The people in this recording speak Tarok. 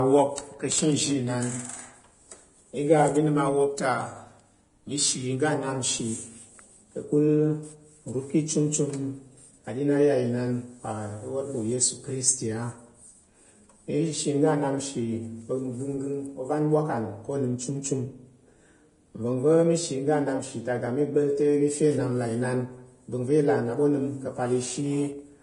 awop ka̱she nzhi inan mi ga mi nəm awop ta mi shi ngga nnap nshi ka̱kul nrup ki chumchum aɗin a ya inan uwa mi wor pa̱ uyesu kirsty á. Mi shi ngga nnap nshi pa̱ gənggəng ovan bwakan ko onəm chumchum nva̱ng va̱ mi shi ngga nnap nshi ta ga mi gba̱l te mi fe nnap nlà inan vəng va̱ là nnap onəm ka̱pal ishi